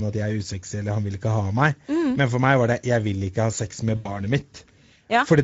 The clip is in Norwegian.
at jeg er usexy, eller han vil ikke ha meg. Mm. Men for meg var det jeg vil ikke ha sex med barnet mitt. Ja. Fordi